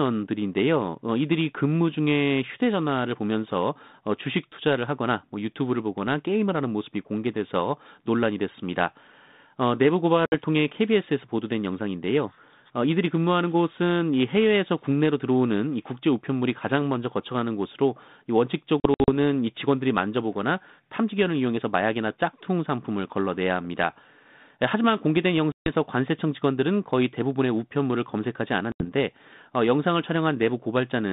세관원들인데요. 어, 이들이 근무 중에 휴대전화를 보면서 어, 주식 투자를 하거나 뭐 유튜브를 보거나 게임을 하는 모습이 공개돼서 논란이 됐습니다. 어, 내부 고발을 통해 KBS에서 보도된 영상인데요. 어, 이들이 근무하는 곳은 이 해외에서 국내로 들어오는 이 국제 우편물이 가장 먼저 거쳐가는 곳으로 이 원칙적으로는 이 직원들이 만져보거나 탐지견을 이용해서 마약이나 짝퉁 상품을 걸러내야 합니다. 예, 하지만 공개된 영상에서 관세청 직원들은 거의 대부분의 우편물을 검색하지 않았는데 어, 영상을 촬영한 내부 고발자는